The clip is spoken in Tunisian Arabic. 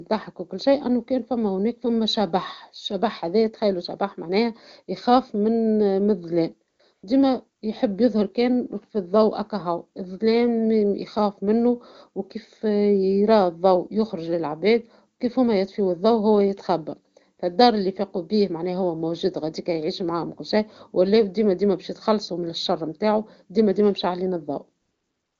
تضحك وكل شي أنو كان فما شبح الشبح هذايا تخيلوا شبح هذايا يخاف من الظلام ، ديما يحب يظهر كان في الضو هكاهو ، الظلام يخاف منو وقت يرى الضو يخرج للعباد كي هوما يطفيو الضو يتخبى ، فالدار لي فاقوا بيه معناتها هو موجود غديكا يعيش معاهم ، وكل شي ، ولاو ديما ديما باش يتخلصوا من الشر نتاعو ديما ديما مشعلين الضو.